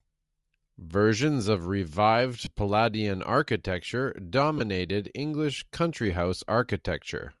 Versions of revived Palladian architecture dominated English country house architecture.